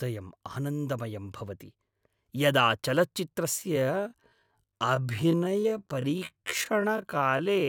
हृदयम् आनन्दमयं भवति यदा चलच्चित्रस्य अभिनयपरीक्षणकाले